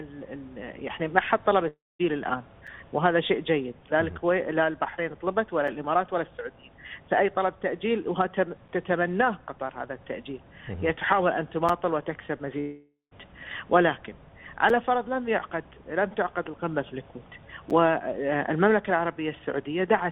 الـ الـ يعني ما حد طلب التأجيل الآن وهذا شيء جيد لا الكويت لا البحرين طلبت ولا الإمارات ولا السعودية فأي طلب تأجيل تتمناه قطر هذا التأجيل هي تحاول أن تماطل وتكسب مزيد الوقت ولكن على فرض لم يعقد لم تعقد القمة في الكويت والمملكة العربية السعودية دعت